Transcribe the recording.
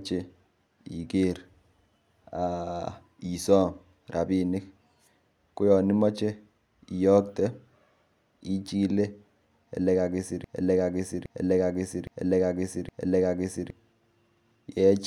ikere isom rapinik ko yon imoche iyokte ichile ole kakisir kechil